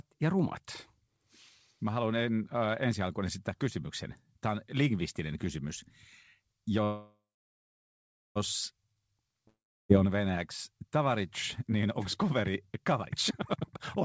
ja rumat. Mä haluan en, äh, ensi alkuun esittää kysymyksen. Tämä on lingvistinen kysymys. Jos on venäjäksi Tavarits, niin onko coveri kavaric? on.